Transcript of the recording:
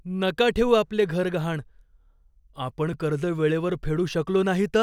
नका ठेवू आपले घर गहाण. आपण कर्ज वेळेवर फेडू शकलो नाही